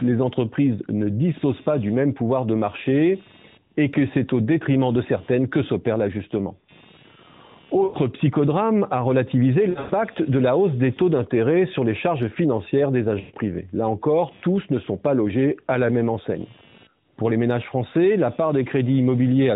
les entreprises ne disposent pas du même pouvoir de marché et que c'est au détriment de certaines que s'opère l'ajustement. Autre psychodrame a relativisé l'impact de la hausse des taux d'intérêt sur les charges financières des agents privés. Là encore, tous ne sont pas logés à la même enseigne. Pour les ménages français, la part des crédits immobiliers à